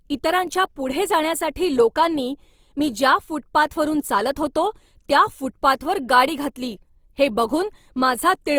इतरांच्या पुढे जाण्यासाठी लोकांनी मी ज्या फुटपाथवरून चालत होतो त्या फुटपाथवर गाडी घातली हे बघून माझा